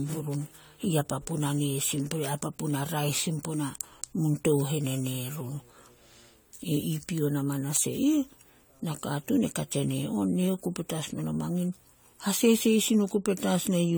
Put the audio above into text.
purun ya papu na raeh sin puna mun tou henenee run. Pion amanas e ih, nakatuun e katse nee on, nee oku petas meno mangin hasesei sin oku petas sin e yu